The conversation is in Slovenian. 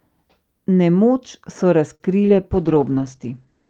Nemoč so razkrile podrobnosti.